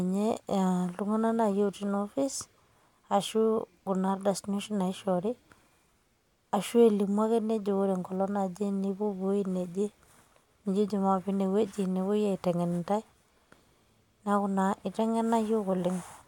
ninye, iltunganak naaji ootii noo facebook ashu kuna ardasini oshi naaishoori, ashu, elimu ake nejo ore enkolong naje nipuopuo ewei neje. nijojo maape ine wueji, nepuoi aaitengen intae neku naa itengena iyiook oleng.